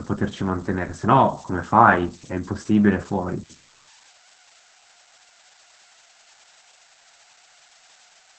poterci mantenere, se no come fai? È impossibile fuori.